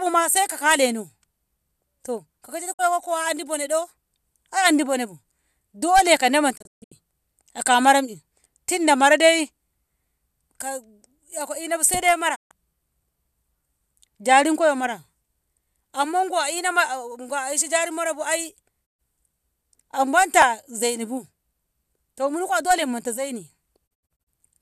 kajabuma saiko kaleno to kokejeko yoka andi bone do? aiandi bone bu dole ko namanta zuni aka marammi tinda mara ka- ko inabu saidai mara darinko yo mara amma go a ina- ajari marabu ai a manta zaini bu munifa dole mu monta zaini